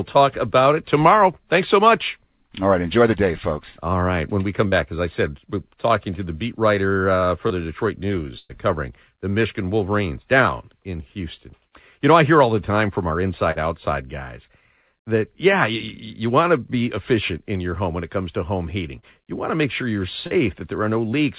talk about it tomorrow. Thanks so much. All right. Enjoy the day, folks. All right. When we come back, as I said, we're talking to the beat writer uh, for the Detroit News uh, covering the Michigan Wolverines down in Houston. You know, I hear all the time from our inside outside guys that, yeah, you want to be efficient in your home when it comes to home heating. You want to make sure you're safe, that there are no leaks